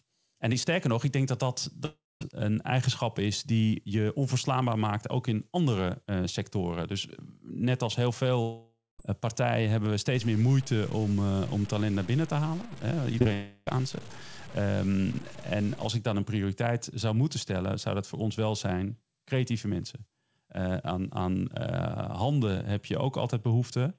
en sterker nog, ik denk dat dat, dat een eigenschap is die je onverslaanbaar maakt, ook in andere sectoren. Dus net als heel veel partijen hebben we steeds meer moeite om, om talent naar binnen te halen. iedereen aan ze. Ehm, en als ik dan een prioriteit zou moeten stellen, zou dat voor ons wel zijn creatieve mensen. Eh, aan aan eh, handen heb je ook altijd behoefte,